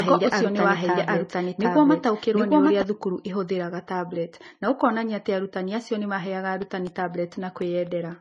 ũcio nĩ waheire arutani tablet nĩguo mataũkĩrũo nĩ ũrĩa thukuru ihũthagĩra tablet, na ũkonania atĩ arutani acio nĩ maaheaga arutani tablet na kwĩyendera.